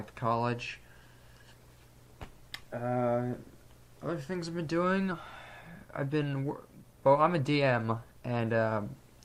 to college. Uh, other things I've been doing, I've been well. I'm a DM, and uh,